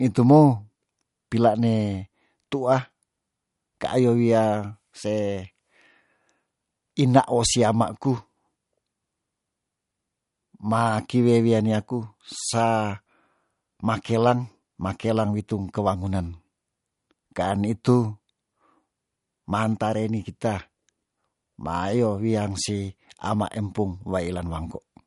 nitum mo pilane tuah kaayo wia se inda wo siamaku ma ki wia wia ni aku sa mekalang makelang witung kewangunan kean nitu maan ta rei ni kita maayo wiang si ama empung weilan wangko